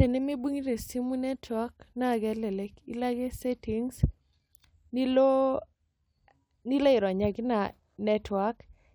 Tenimibungita esimu network, naa kelelek, ilo ake settings nilo aironyaki ina network.